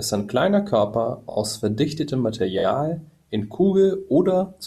ein kleiner Körper aus verdichtetem Material in Kugel- oder